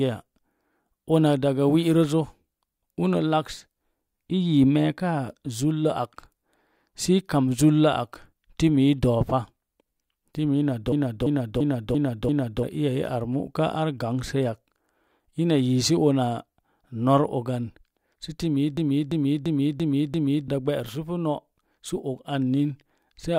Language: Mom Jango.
ya una daga wi'rəzə ukə laks meeka zullə ak sə kam zullə ak timi i doopa timi ina doopa ar mu ika ar gangsəl yak, ina yii si una an sə timi i domda ɓerusupu no'sə og annin sai